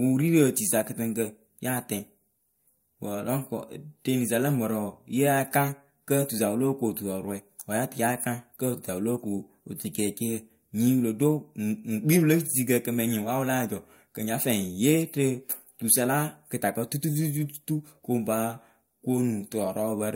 wɨ ri rɨ otuisa kɨtɨŋkǝ yá tɛŋ. Rɨ enisa lǝ mǝrǝ yǝ kaŋ kǝ́ otuisa yo ku oturɔɔrɔɛ wǝ́ yǝ́ǝ tɨ ya kaŋ kǝ́otuisa yɨ o kuŋ otuceyǝ. nyii wɨ lo do ŋ kpii rɨ pɨle kɨtiitiikǝ kɨ mɨŋnyɩŋ we a wɨ láa jɔ kǝ́ ŋ nya fɛɛ ŋ yee rɩ tusa lo oŋuŋkǝ tutututu kɨ wɨ pa koonu turɔɔrɔɔ wɨ pǝ